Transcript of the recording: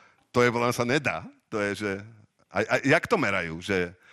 To je, sa nedá. To je, že... A, a jak to merajú? Že